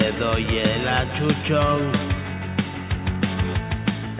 doy el achuchón.